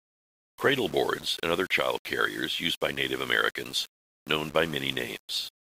Cradle boards and other child carriers used by Native Americans, known by many names.